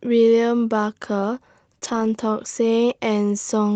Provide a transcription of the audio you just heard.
William Barker Tan Tock Seng and Song